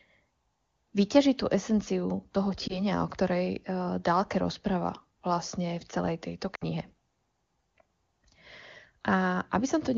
vyťažiť tú esenciu toho tieňa, o ktorej uh, dálke rozpráva vlastne v celej tejto knihe. A aby som to